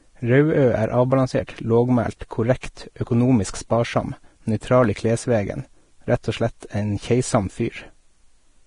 Rauø er avbalansert, lågmælt, korrekt, økonomisk sparsam , nøytral i klesvegen - rett og slett ein keisam fyr.